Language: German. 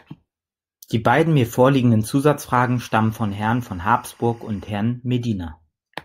Die beiden mir vorliegenden Zusatzfragen stammen von Herrn von Habsburg und Herrn Medina.